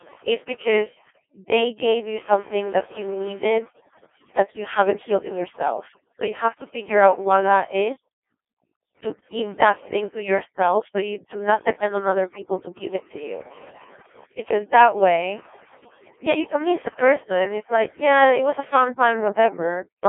it's because they gave you something that you needed that you haven't healed in yourself. So you have to figure out what that is to give that thing to yourself so you do not depend on other people to give it to you. Because that way, yeah, you can miss the person. It's like, yeah, it was a fun time, whatever,